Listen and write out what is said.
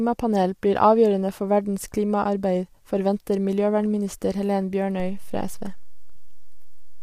klimapanel blir avgjørende for verdens klimaarbeid, forventer miljøvernminister Helen Bjørnøy fra SV.